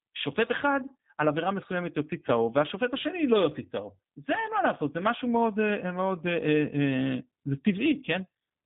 שופט אחד על עבירה מסוימת יוציא צהוב והשופט השני לא יוציא צהוב זה אין מה לעשות זה משהו מאוד אה, אה, מאוד אה, אה, אה, זה טבעי כן